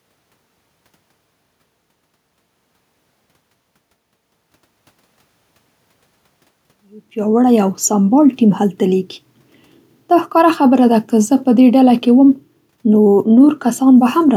کوم هېوادونه چې ستور مزلي د نویو سیارو د کشف یا موندنې لپاره لېږي لړمړی خپلې څېړنې بشپړوي او یو پیاوړی او سمبال ټیم هلته لېږي. دا ښکاره خبره ده که زه په دې ډله کې وم نو نور کسان به هم